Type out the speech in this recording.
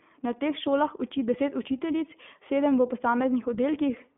Na teh šolah uči deset učiteljic, sedem v posameznih oddelkih,